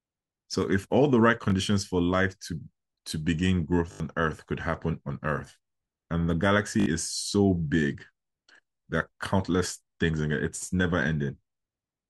So if all the right conditions for life to to begin growth on Earth could happen on Earth, and the galaxy is so big There are countless things in it. It's never ending.